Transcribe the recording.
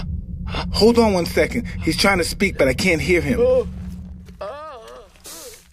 Hold on one second. He's trying to speak, but I can't hear him.